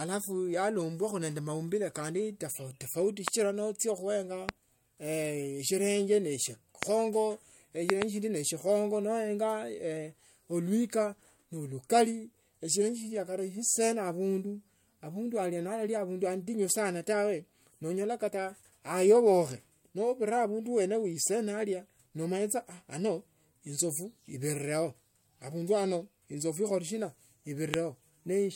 alafu yaumbwa khandi ne maumbile kandi tofautitofauti sichila noochia khuenga shirenge ne eshikhongo shilingi shindi neshikhongo noenga ulwika ne olu kali shilenge shisie neshishera abundu abundu ao na aliri abundu atinyu sana tawe noonyole kata ayobokhe nobira abundu bwene ye esiene alio nomanya sa ano inzafu ibirerao abundu ano inzofu ikholeshina ibirereo